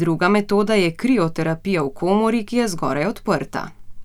Druga metoda je krioterapija v komori, ki je zgoraj odprta.